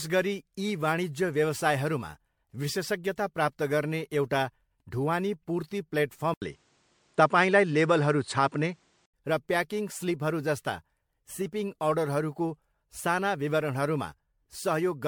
गरी ई वाणिज्य व्यवसायहरूमा विशेषज्ञता प्राप्त गर्ने एउटा ढुवानी पूर्ति प्लेटफर्मले तपाईँलाई लेबलहरू छाप्ने र प्याकिङ स्लिपहरू जस्ता सिपिङ अर्डरहरूको साना विवरणहरूमा सहयोग